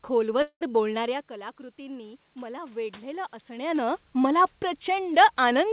खोलवर बोलणार्या कलाकृतींनी मला वेढलेलं असण्यानं मला प्रचंड आनंद